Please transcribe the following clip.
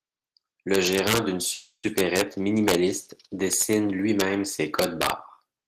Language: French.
Le gérant d’une supérette minimaliste dessine lui-même ses codes-barres.